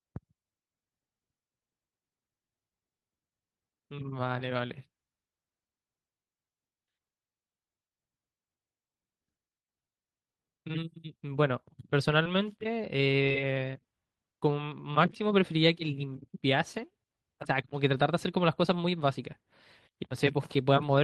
Vale, vale. Mm, Bueno, personalmente, eh, con máximo preferiría que limpiase. O sea, como que tratar de hacer como las cosas muy básicas. Y no sé, pues que puedan mover